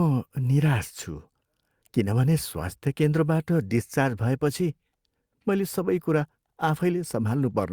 निराश छु किनभने स्वास्थ्य केन्द्रबाट डिस्चार्ज भएपछि मैले सबै कुरा आफैँले सम्हाल्नु